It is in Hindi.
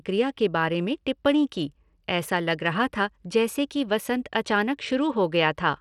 प्रतिक्रिया के बारे में टिप्पणी की, ऐसा लग रहा था जैसे कि वसंत अचानक शुरू हो गया था।